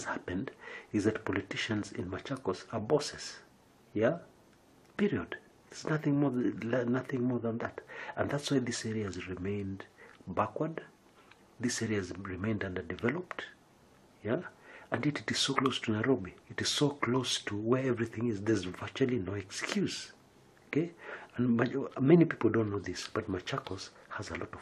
happened is that politicians in Machakos are bosses. Yeah? Period. It's nothing more, than, nothing more than that. And that's why this area has remained backward. This area has remained underdeveloped. Yeah? And yet it is so close to Nairobi. It is so close to where everything is. There's virtually no excuse. Okay? And many people don't know this, but Machakos has a lot of